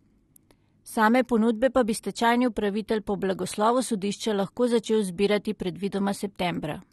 Same ponudbe pa bi stečajni upravitelj po blagoslovu sodišča lahko začel zbirati predvidoma septembra.